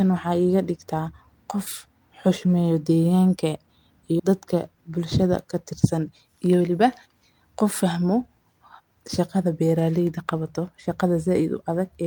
kamid noqda bulshada waxaana fahma shaqada beeraleyda